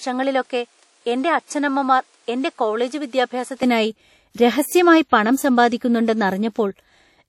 വർഷങ്ങളിലൊക്കെ എന്‍റെ അച്ഛനമ്മമാർ എന്‍റെ കോളേജ് വിദ്യാഭ്യാസത്തിനായി രഹസ്യമായി പണം സമ്പാദിക്കുന്നുണ്ടെന്ന് അറിഞ്ഞപ്പോൾ